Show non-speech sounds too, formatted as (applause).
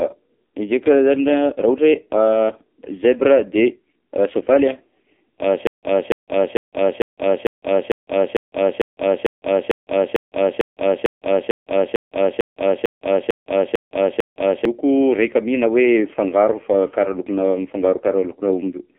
(hesitation) Izy ndreky zany an, raha ohatra hoe a (hesitation) zèbra a de soavaly an, a loko raika mi na hoe mifangaro fa karaha lokona, mifangaro karaha lokona aomby,